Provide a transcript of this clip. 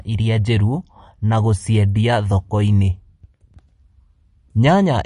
iria njĩru na gũciendeia thoko-inĩ. Nyanya